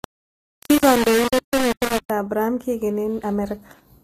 Kiikondoindet kenyisiek ata abraham kigen eng' amerika